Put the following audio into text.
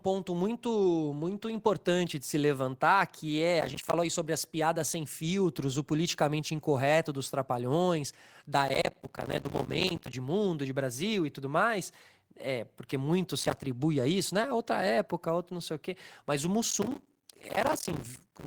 ponto muito muito importante de se levantar, que é, a gente falou aí sobre as piadas sem filtros, o politicamente incorreto dos trapalhões, da época, né, do momento, de mundo, de Brasil e tudo mais. É, porque muito se atribui a isso, né? Outra época, outro não sei o quê. Mas o Mussum era assim, né,